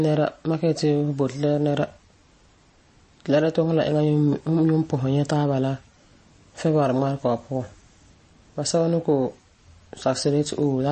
nɛra, n makɛ yeti fu boti la nɛra la dɛna ti fum la eŋa yuum yuum pɔsɛ nyɛ taaba la February ŋmarega wa puan, basɛba ni kɔ'ɔm sakɛ sira yeti ooom,